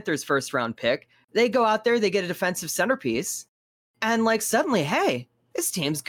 first round pick. They go out there, they get a defensive centerpiece, and like suddenly, hey, this team's